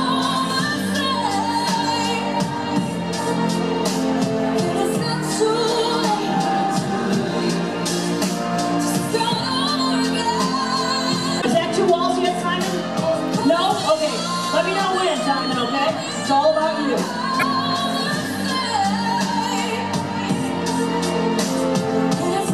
Let me know when, Diamond, okay? It's all about you.